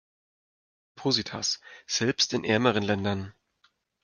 leiden an Adipositas, selbst in ärmeren Ländern.